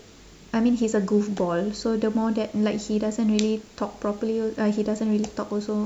I mean he's a goofball so the more that like he doesn't really talk properly uh he doesn't really talk also